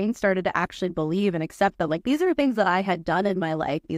started to actually believe and accept that, like, these are things that I had done in my life. These